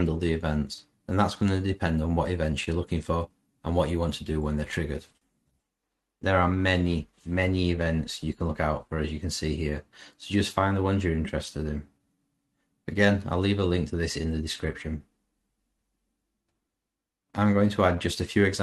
handle the events and that's going to depend on what events you're looking for and what you want to do when they're triggered. There are many, many events you can look out for as you can see here, so just find the ones you're interested in. Again, I'll leave a link to this in the description. I'm going to add just a few